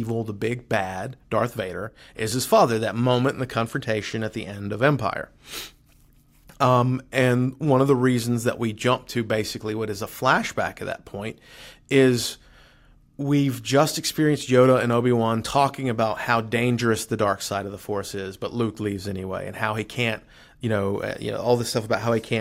evil, the big bad, Darth Vader, is his father, that moment in the confrontation at the end of Empire. Um, and one of the reasons that we jump to basically what is a flashback at that point is we've just experienced Yoda and Obi Wan talking about how dangerous the dark side of the Force is, but Luke leaves anyway, and how he can't, you know, uh, you know, all this stuff about how he can't.